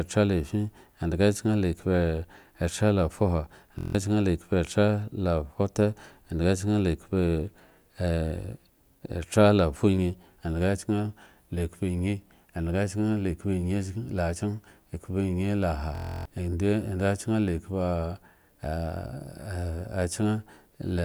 la afin edga kyen la ekpatra la afuha kyen la ekpatra la afue edga kyen la ekpatra la fuyin edga kyen la ekpayin edga kyen la kyen la tra edga kyen la ekpayin la ayin edga kyen la ekpayin la tuno